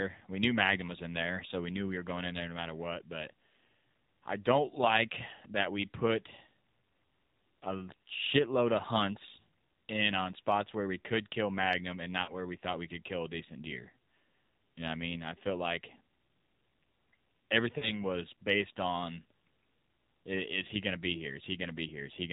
We knew Magnum was in there, so we knew we were going in there no matter what. But I don't like that we put a shitload of hunts in on spots where we could kill Magnum and not where we thought we could kill a decent deer. You know what I mean? I felt like everything was based on is he going to be here? Is he going to be here? Is he going